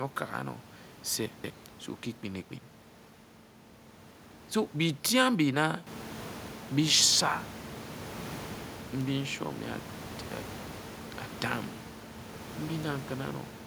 aka ka ano se oki kpin ekpin so kpe iti mbina kpe is a mbi nshome ata am mbi na nkun àno